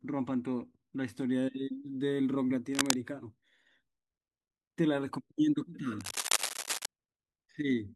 Rompan Todo, la historia de- del rock latinoamericano. Te la recomiendo. total, Sí,